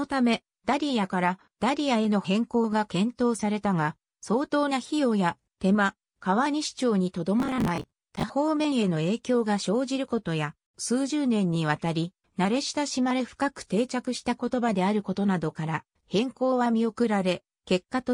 ため、ダリアからダリアへの変更が検討されたが、相当な費用や手間、川西町にとどまらない多方面への影響が生じることや、数十年にわたり、慣れ親しまれ深く定着した言葉であることなどから、変更は見送られ、結果と